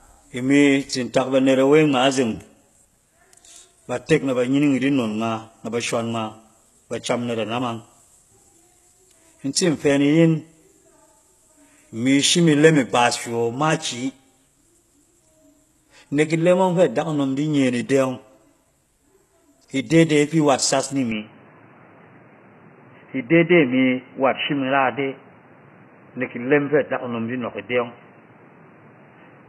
Imi tsin tak banet awe ngma zeng, batek na banyining mi di nnon ngma, na bashɔn ngma, bacam na na namang. In tsin fɛ ni yin, imi shim ilem ibaas hywɛ wo makiyi. Nek ilem ɔng fɛ dakunom di nye ni ide ɔng. Ide de bi wat sas ni mi, ide de mi wat shim ira ide nek ilem fa dakunom di nɔk ide ɔng.